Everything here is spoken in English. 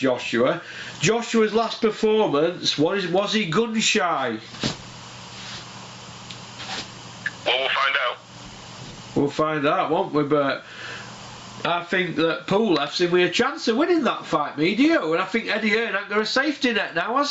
Joshua. Joshua's last performance was was he gun shy? we'll find out. We'll find out, won't we? But I think that Pulev him with a chance of winning that fight, me do you? And I think Eddie Hearn ain't got a safety net now, has